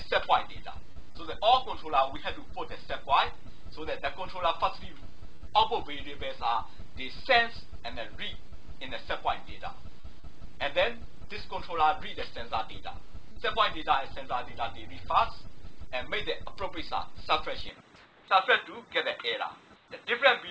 set point data. So the all controller we have to put a set point so that the controller firstly output variables are the sense and the read in the set point data. And then this controller read the sensor data. Set point data and sensor data they read fast and make the appropriate subtraction. Subtract to get the error. The difference between the